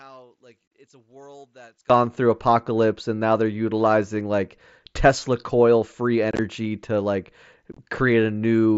somehow like it's a world that's gone through apocalypse and now they're utilizing like Tesla coil free energy to like create a new